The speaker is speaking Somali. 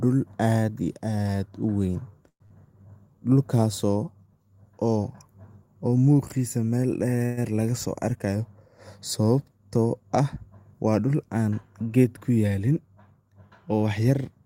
dhul aad iyo aad u weyn, dhulkaso ,dhulkaso oo muqisa mel dheer laga so arkayo sababto ah wa dhul aan ged kuyelin, oo wax yar